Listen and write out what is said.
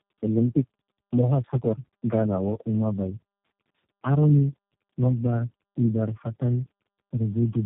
atlantic mohasagor ganao wngma bai aroni nokbar twuibar hatai rwgui juda